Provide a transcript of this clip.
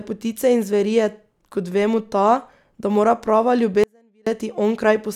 lepotice in zveri je, kot vemo, ta, da mora prava ljubezen videti onkraj